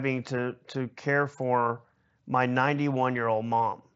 to to care for my 91 year old mom,